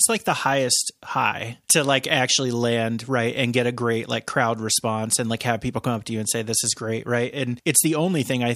like the highest high to like actually land, right, and get a great like crowd response and like have people come up to you and say this is great, right? And it's the only thing I